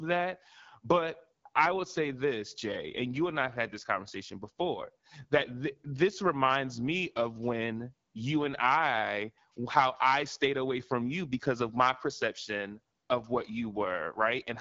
that, but I would say this, Jay, and you and I have had this conversation before. That th- this reminds me of when you and I, how I stayed away from you because of my perception of what you were, right, and